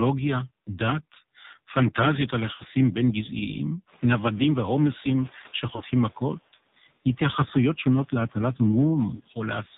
אקולוגיה, דת, פנטזיות על יחסים בין גזעיים, נוודים והומלסים שחוטפים מכות, התייחסויות שונות להטלת מום או להסרת